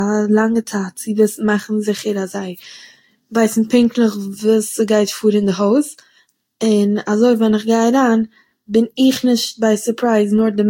לאנגע צייט צו וויסן מאכן זיכער אז זיי ווייסן פונקטליך וואס ס'גייט פאר אין די הויז און אזוי ווען איך גיי אריין בין איך נישט ביי סופרייז נאר די